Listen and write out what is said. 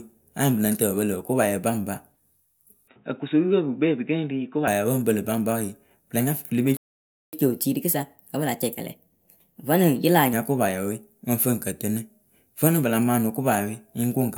anyɩŋ pɨ lɨŋ tɨ pɨ pɨlɨ sɩkayǝ baŋba. ǝkosopiipǝ bɨŋkpe pɨ ke ɖi sɩkayǝ pɨŋ pɨlɨ baŋba we pɨla nya pɨle pe ciotui rɨkɨsa wǝ pɨ la cɛkɛlɛ vǝnɨŋ ye láa nya kopayǝwe mɨ ŋ fɨ ŋwɨ ŋ kǝ tɨnɨ vǝnɨŋ pɨ la maŋ no kopa we ŋ ko ŋ